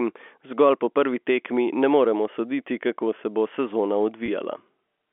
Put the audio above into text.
zgolj po prvi tekmi ne moremo soditi, kako se bo sezona odvijala.